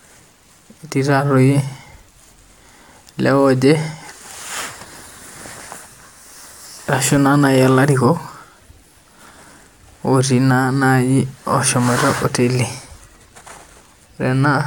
etii elewa oje ashu elarikok otii naaji oshomoite oteli ore ena